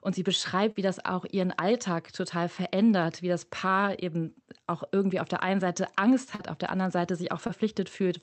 Und sie beschreibt, wie das auch ihren Alltag total verändert, wie das Paar eben auch irgendwie auf der einen Seite Angst hat, auf der anderen Seite sich auch verpflichtet fühlt,